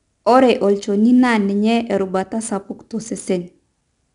ore olchoni na ninye erubata sapuk tosesen.